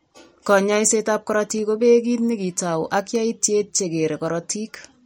Kanyoisetab kaikset neo ko beote kit nekitou ak yaitietab che kere korotik.